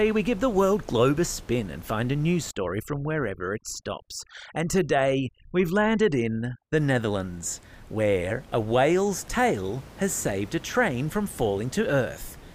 we give the world globe a spin and find a news story from wherever it stops. And today we've landed in the Netherlands, where a whale's tail has saved a train from falling to earth.